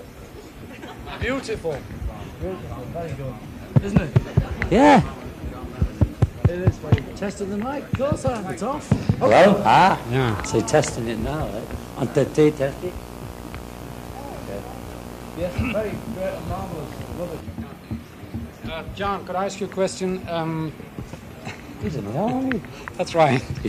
Beautiful. Beautiful. Very good. Isn't it? Yeah. It is. Testing the mic. Of course I am. It's off. Hello? Ah. Yeah. So testing it now, right? Eh? On the day testing. Okay. Yes, very great and marvellous. Love it. Uh, John, could I ask you a question? Um, He's in the army. That's right. He's